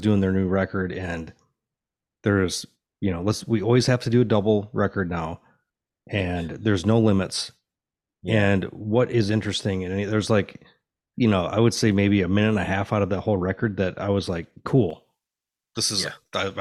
doing their new record and there's, you know, let's we always have to do a double record now and there's no limits. And what is interesting and there's like you know, I would say maybe a minute and a half out of that whole record that I was like, cool. This is yeah. I,